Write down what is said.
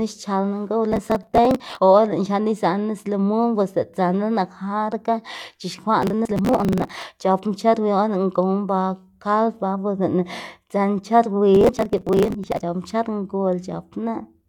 xc̲h̲alná ngow lën sarten o or lëꞌná xlandená nis limun bos lëꞌ dzënlaná jarga c̲h̲ixkwaꞌná denis limunná, c̲h̲apná kwchar or lëꞌná gow ba kald ba bos lëꞌná dzën kwchar win, kwchar giꞌb win y x̱aꞌ c̲h̲apná kwchar ngol c̲h̲apná.